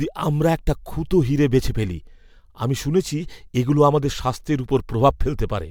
আমরা একটা খুঁতো হীরে বেছে ফেলি। আমি শুনেছি এগুলো আমাদের স্বাস্থ্যের উপর প্রভাব ফেলতে পারে।